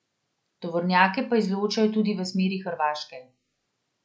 Tovornjake pa izločajo tudi v smeri Hrvaške.